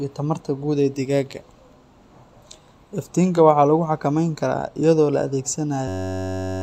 iyo tamarta guud ee digaagga. Iftiinka waxaa lagu xakameyn karaa iyadoo la adeegsanayo